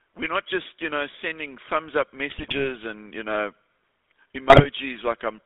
We're not just, you know, sending thumbs up messages and, you know, emojis like I'm